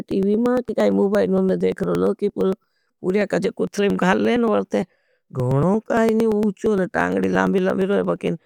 टीवी में की काई मुबाइड में में देख रहो लो। की पोलो पूर्या काजे कुथलें गाल लेन वरते गणों काईनी उचो न टांगडी लामी लामी रहे बकिन।